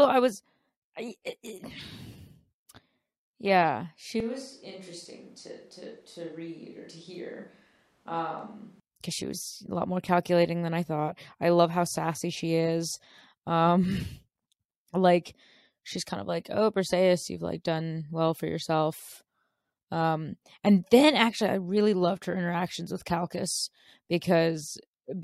I was, I, it, it, yeah, she was interesting to to to read or to hear. Um, because she was a lot more calculating than I thought. I love how sassy she is. Um, like she's kind of like, "Oh, Perseus, you've like done well for yourself." Um, and then actually, I really loved her interactions with Calchas because